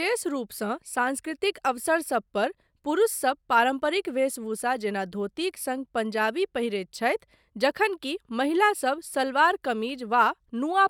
विशेष रूपसँ सांस्कृतिक अवसरसब पर, पुरुषसब पारम्परिक वेशभूषा जेना धोतीक सङ्ग पंजाबी पहिरैत छथि जखनकि महिलासब सलवार कमीज वा नूआ